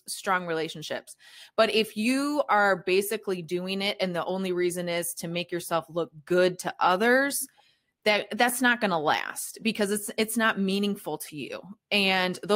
strong relationships. But if you are basically doing it and the only reason is to make yourself look good to others, that that's not going to last because it's it's not meaningful to you and those